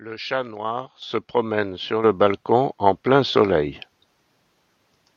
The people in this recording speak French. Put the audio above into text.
Le chat noir se promène sur le balcon en plein soleil